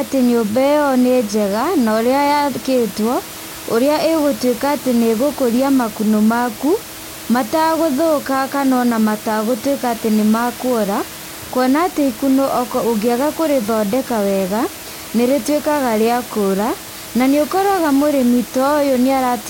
atĩ nyũmba ĩyo nĩ njega, na ũrĩa yakĩtwo, ũrĩa ĩgũtuĩka atĩ nĩgũkũria makunũ maku, matagũthũka kana ona matagũtuĩka atĩ nĩmakuora, kuona atĩ ikũnũ ũngĩaga kũrĩthondeka wega, nĩrĩtuĩkaga rĩa kũra, na nĩũkoraga mũrĩmi ta ũyũ nĩaratigĩrĩra